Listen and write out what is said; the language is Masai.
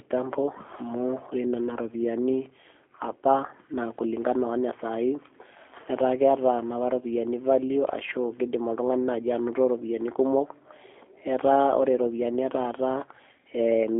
ekitambo, naa ore nena ropiyiani kulingana one sai. netaa keeta nena ropiyiani value ashu kidim oltungani naaji anoto ropiyiani kumok. etaa ore ropiyiani etaata emeekure